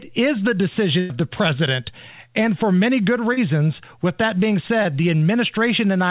is the decision of the president, and for many good reasons. With that being said, the administration and I